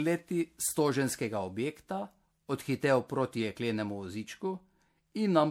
kleti stoženskega objekta odhitel proti jeklenemu vozičku in nam